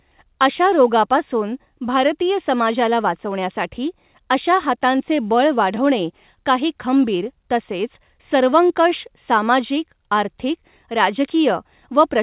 अशा रोगापासून भारतीय समाजाला वाचवण्यासाठी अशा हातांचे बळ वाढवणे कांही खंबीर तसेच सर्वंकष सामाजिक आर्थिक राजकीय व